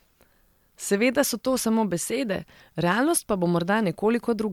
Seveda so to samo besede, realnost pa bo morda nekoliko